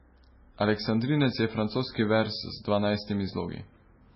Aleksandrinec je francoski verz z dvanajstimi zlogi.